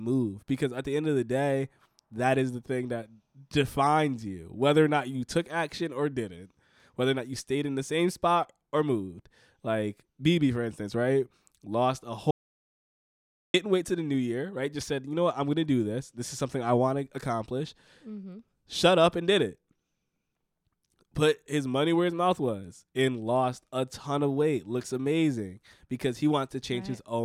move because at the end of the day, that is the thing that defines you. Whether or not you took action or didn't, whether or not you stayed in the same spot or moved. Like BB for instance, right? Lost a whole didn't wait to the new year, right? Just said, "You know what? I'm going to do this. This is something I want to accomplish." hmm Shut up and did it put his money where his mouth was and lost a ton of weight. Looks amazing because he wants to change right. his own